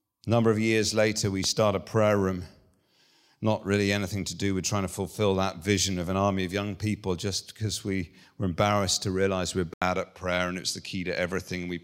A number of years later, we start a prayer room not really anything to do with trying to fulfill that vision of an army of young people just because we were embarrassed to realize we're bad at prayer and it's the key to everything. We